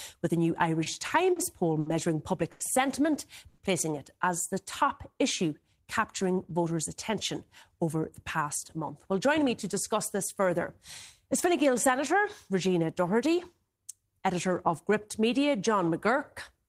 with a new Irish Times poll measuring public sentiment, placing it as the top issue capturing voters' attention over the past month. Well, joining me to discuss this further is Fine Gael Senator Regina Doherty, editor of Gript Media John McGuirk,